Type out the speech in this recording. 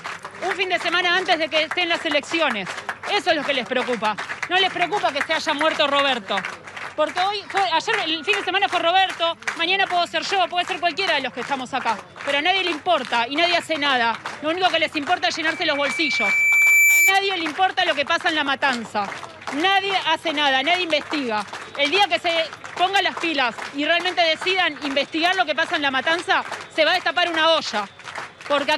un fin de semana antes de que estén las elecciones. Eso es lo que les preocupa. No les preocupa que se haya muerto Roberto. Porque hoy fue, ayer el fin de semana fue Roberto, mañana puedo ser yo, puede ser cualquiera de los que estamos acá. Pero a nadie le importa y nadie hace nada. Lo único que les importa es llenarse los bolsillos. A nadie le importa lo que pasa en la matanza. Nadie hace nada, nadie investiga. El día que se pongan las pilas y realmente decidan investigar lo que pasa en la matanza, se va a destapar una olla porque